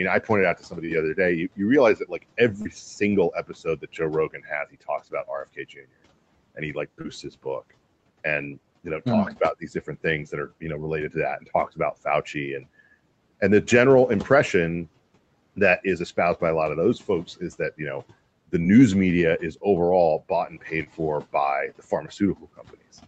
I pointed out to somebody the other day, you, you realize that like every single episode that Joe Rogan has, he talks about RFK Jr and he like boosts his book and you know hmm. talks mm. about these different things that are you know related to that and talks about fauci and and the general impression that is espoused by a lot of those folks is that you know the news media is overall bought and paid for by the pharmaceutical companies that you